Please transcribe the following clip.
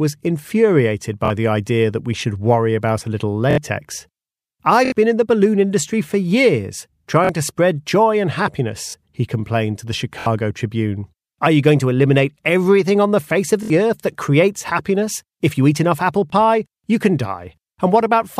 was infuriated by the idea that we should worry about a little latex. I've been in the balloon industry for years, trying to spread joy and happiness, he complained to the Chicago Tribune. Are you going to eliminate everything on the face of the earth that creates happiness? If you eat enough apple pie, you can die. And what about